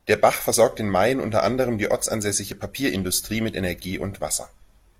Der Bach versorgte in Mayen unter anderem die ortsansässige Papierindustrie mit Energie und Wasser.